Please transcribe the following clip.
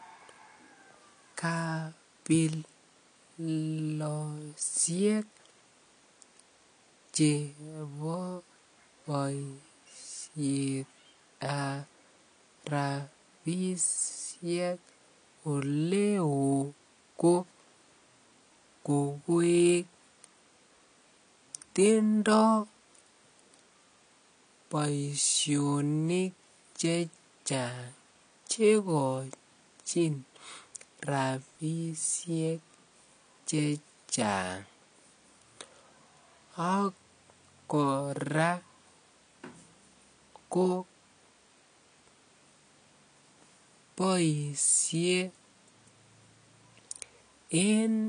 Kabeloshek chebo boishetab rabishek oleo ko kokoek, tindo boishonik chechang chekochin rabishek chechang ak kora ko boishe en